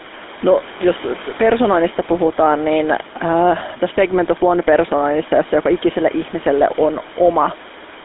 No jos personoinnista puhutaan, niin äh, tässä segment of one personoinnissa, jossa joka ikiselle ihmiselle on oma